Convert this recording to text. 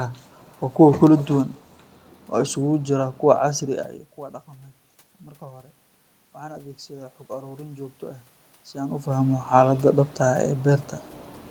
waa kuwo kala duwan oo isugu jira kuwo casri ah iyo kuwa dhaqameed. Marka hore, waxaan adeegsadaa xog ururin joogto ah si aan u fahmo xaaladda dhabta ah ee beerta,